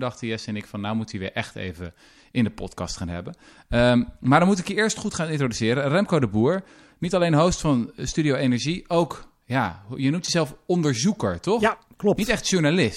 dachten Jesse en ik van, nou moet hij weer echt even in de podcast gaan hebben. Ehm, maar dan moet ik je eerst goed gaan introduceren. Remco de Boer, niet alleen host van Studio Energie, ook, ja, je noemt jezelf onderzoeker, toch? Ja, klopt. Niet echt journalist,